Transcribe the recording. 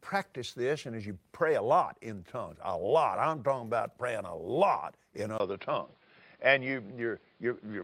practice this and as you pray a lot in tongues, a lot. I'm talking about praying a lot in other tongues, and you you're you're, you're